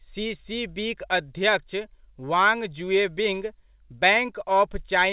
सीसीबी'क अध्यक्ष Wang Xuebing bank of